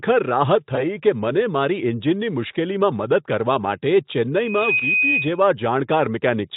રાહત થઈ કે મને મારી એન્જિનની મુશ્કેલીમાં મદદ કરવા માટે ચેન્નઈમાં વી.પી. જેવા જાણકાર મિકેનિક